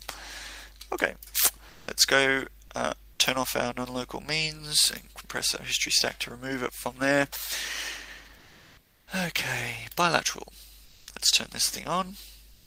Okay, let's go uh, turn off our non-local means and compress our history stack to remove it from there. Okay, bilateral. Let's turn this thing on.